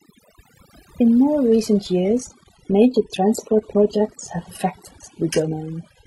In more recent years, major transport projects have affected the Domain.